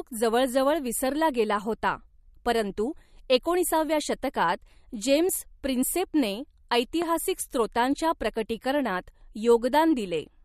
जवळजवळ विसरला गेला होता, परंतु एकोणीसाव्या शतकात, जेम्स प्रिन्सेपने ऐतिहासिक स्त्रोतांच्या प्रकटीकरणात योगदान दिले.